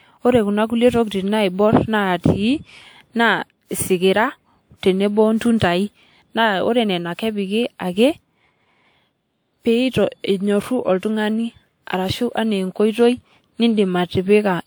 ,ore Kuna kulie tokiting naati naa isikira tenebo ontuntai naa kepiki ake pee enyoru oltungani orashu enaa enkoitoi nidim atipika